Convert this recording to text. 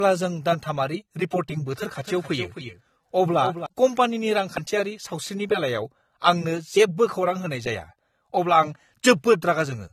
जों दानथामारि रिपर्टिं बोथोर खाथियाव फैयो, अब्ला कम्पानिनि रांखान्थियारि सावस्रिनि बेलायाव आंनो जेबो खौरां होनाय जाया अब्ला आं जोबोद रागा जोङो।